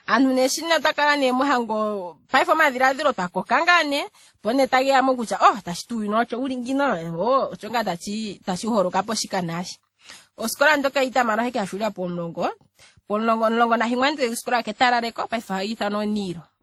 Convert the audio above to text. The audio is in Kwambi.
aantu sho ne twakalane mohango, payife omadhilaadhilo, twakoka ngaa ne, opo ne ta geyamo kutya hamba uuyuni otsho wuli ngino, otsho ngaa tshi holokapo shika naashi, osikola ndjika ha itamalo okwa liike hashuulila pomulongo, omulongo nahimwe andike gusikola ketalaleko payife ohahi ithanwa niilo,